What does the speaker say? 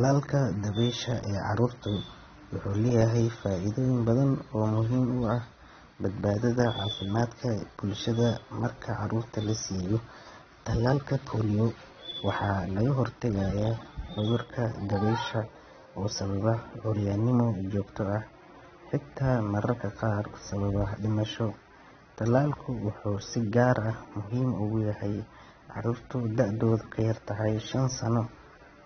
Talalka dabaysha ee carruurta wuxuu leeyahay faa’iidooyin badan oo muhiim u ah badbaadada iyo caafimaadka bulshada. Marka carruurta la siiyo talaalka polio, waxaa laga hortagayaa cudurka dabaysha oo sababa curyaannimo joogto ah, xitaa mararka qaar sababa dhimasho. Talaalku wuxuu si gaar ah muhiim ugu yahay carruurta da’doodu ka yar tahay shan sano,